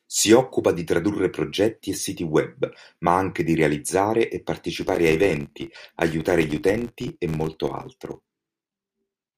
Si occupa di tradurre progetti e siti web, ma anche di realizzare e partecipare a eventi, aiutare gli utenti, e molto altro.